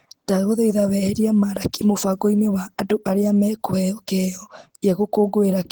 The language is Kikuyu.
Ndagũthaitha weherie Maraki mũbango-inĩ wakwa wa arĩa me kũheo kĩheyo kĩa gũkũngũĩra